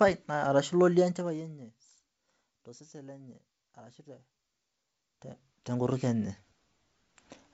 lolioo enchipai enye, tosesen lenye ashu tenkutuk enye.